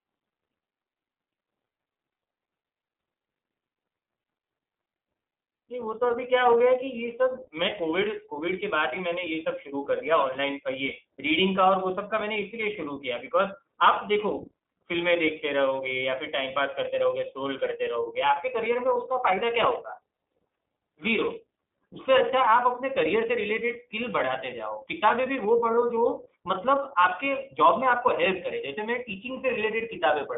नहीं वो तो अभी क्या हो गया है कि ये सब मैं कोविड कोविड के बाद ही मैंने ये सब शुरू कर दिया ऑनलाइन ये रीडिंग का और वो सब का मैंने इसलिए शुरू किया बिकॉज आप देखो फिल्में देखते रहोगे या फिर टाइम पास करते रहोगे स्क्रोल करते रहोगे आपके करियर में उसका फायदा क्या होगा जीरो उससे अच्छा आप अपने करियर से रिलेटेड स्किल बढ़ाते जाओ किताबें भी वो पढ़ो जो मतलब आपके जॉब में आपको हेल्प करे जैसे मैं टीचिंग से रिलेटेड किताबें